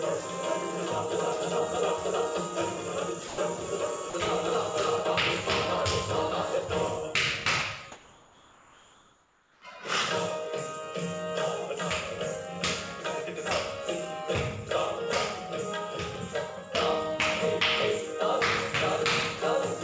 Thank you.